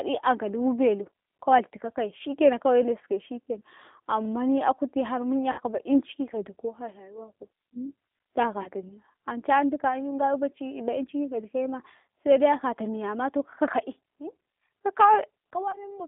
i anka dubu belu, ka waltikakaye shikenan ka weinesikaye shikenan, ammani a kuti harmun "yaka ba'inciki ka dikow a rayuwakau da a kata miya, anca ain dika ain lunga bacci'i ba'inciki ka dikaye ma sede a kata miya mato kaka ka'i, ka kawe kawa mamma